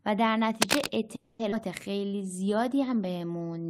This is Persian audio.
و در نتیجه اطلاعات خیلی زیادی هم بهمون